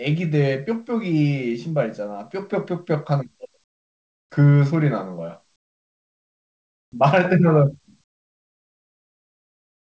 애기들 뾱뾱이 신발 있잖아 뾱뾱뾱뾱 하는 그 소리 나는 거야 말할 때마다